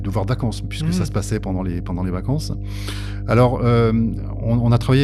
devoirs de vacances puisque ça mmh. se passait pendant les pendant les vacances. Alors on, a